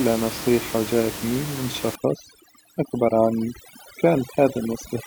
نصيحة جاتني من شخص أكبر عني كانت هذي النصيحة